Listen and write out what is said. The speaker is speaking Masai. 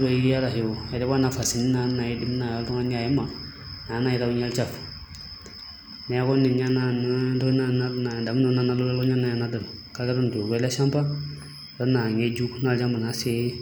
nkoitoi arashu etipika nai nafasini pee etumoki naa oltung'ani aima pee etumoki aitayunyie olchafu neeku ninye naai entoki naai nanu nalotu elukunya tenadol kake eton itu eoku ele shamba naa olchamba